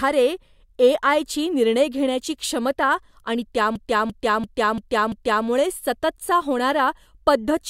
आधारे ए. आय.ची निर्णय घेण्याची क्षमता आणि त्यामुळे सततचा होणारा पद्धतशीर